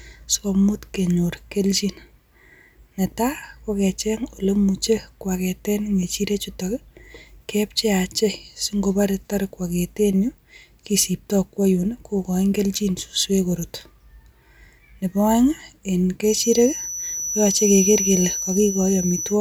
sikimuch kenyoor kelchin. Netai ko kecheng ole imuche ko aketen ngechirechutok i,kepcheiapchei singobore tore koaketeen en yuh kisiptoo kokochin kelchin suswek kot. Nebo oeng en kechirek koyoche koityii kele kokochi amitwogiik